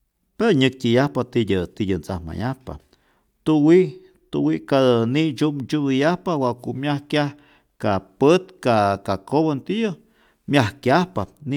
pero nyäktyäyajpa tityä tityä ntzajmayajpa, tuwi', tuwi' ka tä ni'tzyuptzyupäyajpa wa'ku myajkyaj ka pät, ka ka kopän tiyä myajkyajpa,